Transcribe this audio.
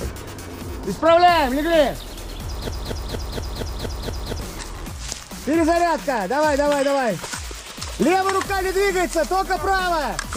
Исправляем, легли! Перезарядка. Давай, давай, давай. Левая рука не двигается, только правая.